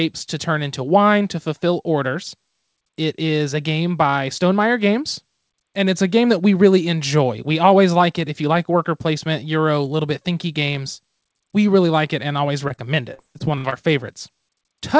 grapes to turn into wine to fulfill orders. It is a game by Stonemaier Games, and it's a game that we really enjoy. We always like it. If you like worker placement, Euro, little bit thinky games, we really like it and always recommend it. It's one of our favorites.